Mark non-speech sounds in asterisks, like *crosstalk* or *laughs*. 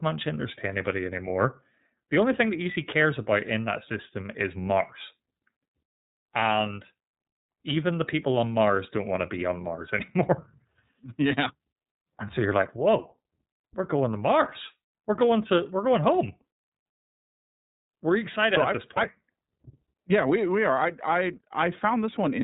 much interest to anybody anymore. The only thing that UC cares about in that system is Mars. And even the people on Mars don't want to be on Mars *laughs* anymore. Yeah. And so you're like, whoa, we're going to Mars. We're going to we're going home. We're excited so at I, this point. I, yeah, we we are. I I I found this one